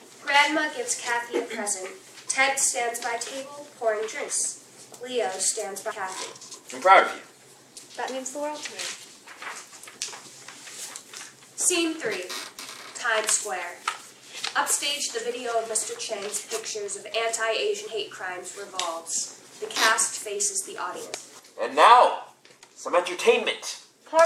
Grandma gives Kathy a present. Ted stands by table, pouring drinks. Leo stands by Kathy. I'm proud of you. That means the world to me. Scene 3. Times Square. Upstage, the video of Mr. Chang's pictures of anti-Asian hate crimes revolves. The cast faces the audience. And now, some entertainment. Part